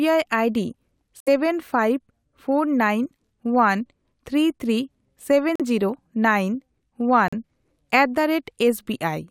UPI ID seven five four nine one three three seven zero nine one at the rate SBI.